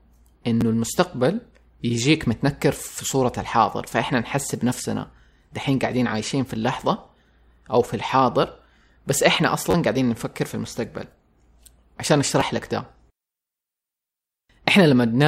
انه المستقبل يجيك متنكر في صورة الحاضر فاحنا نحسب نفسنا دحين قاعدين عايشين في اللحظة او في الحاضر بس احنا اصلا قاعدين نفكر في المستقبل عشان اشرح لك ده احنا لما بنرجع